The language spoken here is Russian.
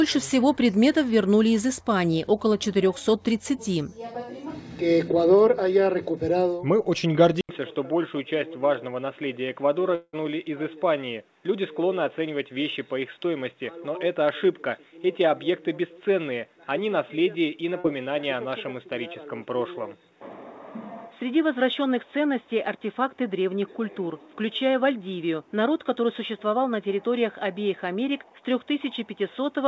Больше всего предметов вернули из Испании – около 430. Мы очень гордимся, что большую часть важного наследия Эквадора вернули из Испании. Люди склонны оценивать вещи по их стоимости, но это ошибка. Эти объекты бесценные. Они а наследие и напоминание о нашем историческом прошлом. Среди возвращенных ценностей – артефакты древних культур, включая Вальдивию, народ, который существовал на территориях обеих Америк с 3500 до